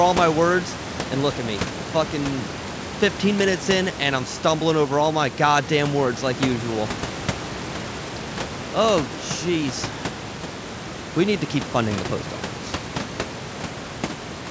all my words. And look at me. Fucking 15 minutes in and I'm stumbling over all my goddamn words like usual. Oh jeez. We need to keep funding the post office.